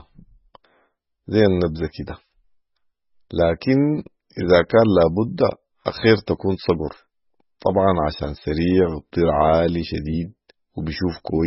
زي النبزه كده لاكن اذا كان لا بد اخير تكون صقر طبعا عشان سريع وبطير عالي شديد وبيشوف